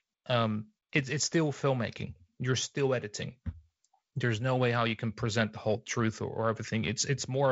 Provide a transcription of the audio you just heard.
um, it's it's still filmmaking. You're still editing there's no way how you can present the whole truth or, or everything. It's it's more